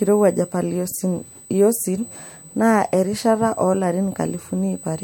enkirowuaj e Paleocene-Eocene naa erishata oolarin nkalifuni iip are.